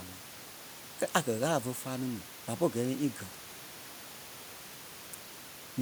maa. Kɛ́lɛ a kɛ̀ Ɣâla fé fáa tí ma ɓa pɔri gɛɛ lè í gɛ̀.